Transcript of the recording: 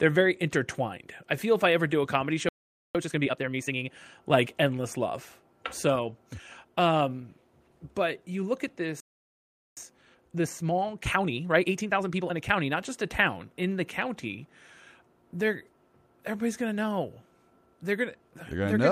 they're very intertwined. I feel if I ever do a comedy show, it's just gonna be up there me singing like "Endless Love." So, um, but you look at this this small county, right? Eighteen thousand people in a county, not just a town. In the county, they're everybody's gonna know they're gonna. They're gonna, know.